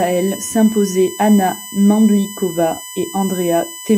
elle s'imposer Hana Mandlíková et Andrea